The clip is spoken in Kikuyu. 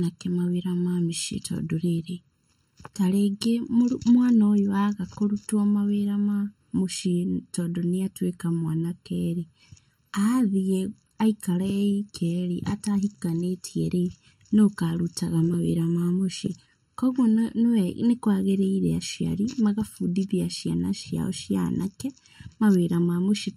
anake mawĩra ma mĩciĩ tondũ rĩrĩ, ta rĩngĩ mwana ũyũ aga kũrutwo mawĩra ma mũciĩ tondũ nĩatuĩka mwanake-rĩ, athiĩ aikara e ike-rĩ atahikanĩtie-rĩ, nũũ ũkarutaga mawĩra ma mũciĩ, kuoguo nĩkwagĩrĩire aciari magabundithia ciana ciao cia anake mawĩra ma mũciĩ